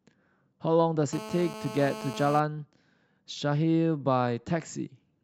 how long does it take to get to Jalan Shaer by taxi